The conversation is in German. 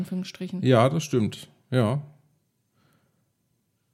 Anführungsstrichen. Ja, das stimmt. Ja.